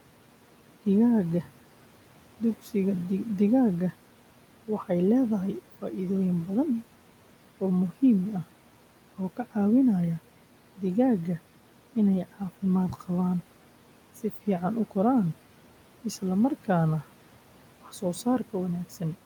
digaaga waxay leedahay faa'iidooyin badan oo muhiim ah oo ka caawinaya digaaga inay caafimaad qabaan, si fiican u koraan, isla markaana wax soo saar wanaagsan